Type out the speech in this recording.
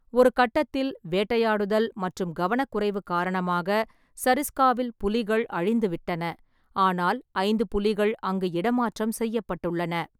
ஒரு கட்டத்தில், வேட்டையாடுதல் மற்றும் கவனக்குறைவு காரணமாக, சரிஸ்காவில் புலிகள் அழிந்துவிட்டன, ஆனால் ஐந்து புலிகள் அங்கு இடமாற்றம் செய்யப்பட்டுள்ளன.